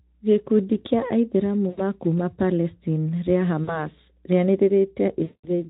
Gĩkundi kia Aithiramu ma kuuma Palestine rĩa Hamas rĩanĩrĩrte